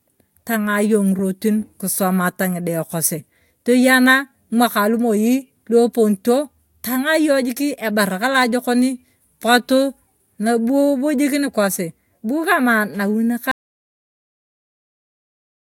tung'aa iyong' ng'irotin kisomata ng'idae kosi tuyanae ng'imwakae lomoi luu eeparito tong'aa iyo jikii ebaraka loa jokoni, potuu ng'ubuu jik nikosi buu nikama nawii nakang'